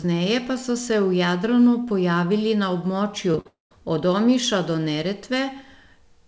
pozneje pa so se v Jadranu pojavili na območju od Omiša do Neretve,